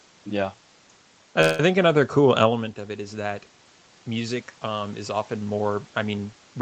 Yeah. I think another cool element of it is that music um, is often more, I mean, repetition